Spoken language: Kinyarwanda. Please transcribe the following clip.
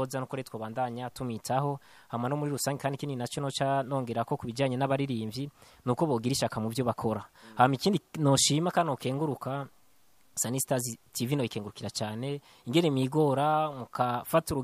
bizoza nuko rero twobandanya tumwitaho hama no muri rusange kandi ikindi naco noca nongerako ku bijanye n'abaririmvyi nuko bogira ishaka mu byo bakora mm. hama ikindi noshima kandi nokenguruka sani sitazi tivi nawe ikengurukira cyane ingere migora mukafata